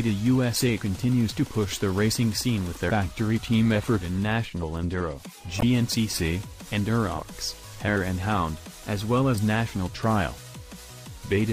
USA continues to push the racing scene with their factory team effort in National Enduro, GNCC, Endurox, Hare and Hound, as well as National Trial. Beta